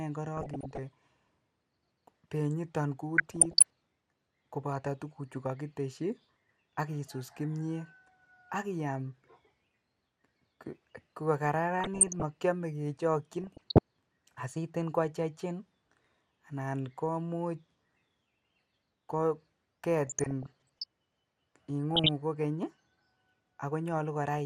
korong inde benyiton kutit koboto tukuchu kokiteshi ak isus kimnyet ak iaam ko kararanit mokiome kechokyin asitin kochechin anan komuch koketin ing'ung'u kokeny ak konyolu kora